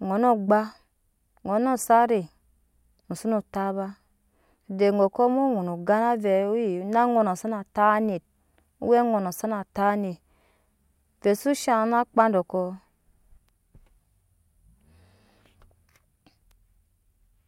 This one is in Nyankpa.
ŋoŋ gba ŋɔnɔ sare muso no tap ba dege gokɔ mu ŋun gan avɛ na ŋɔnɔ sana tap anet owɛ ŋɔnɔ suna tap anet. owe ŋɔnɔ suna tap anet ovɛ so zhaŋ na kpa dɔkɔ